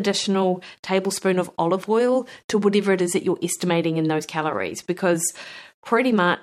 additional tablespoon of olive oil to whatever it is that you're estimating in those calories because pretty much